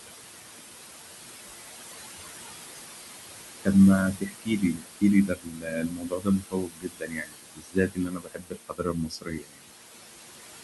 طب ما تحكي لي احكي لي ده ال- الموضوع ده مشوق جدا يعني وبالذات إن أنا بحب الحضارة المصرية يعني